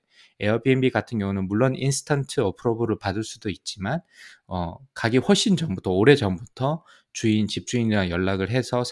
에어비앤비 같은 경우는 물론 인스턴트 어프로브를 받을 수도 있지만 어, 가기 훨씬 전부터 오래 전부터 주인 집주인이랑 연락을 해서